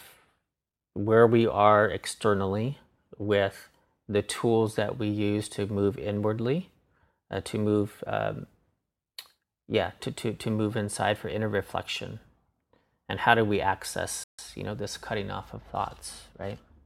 where we are externally with the tools that we use to move inwardly uh, to move um, yeah to, to, to move inside for inner reflection and how do we access you know this cutting off of thoughts right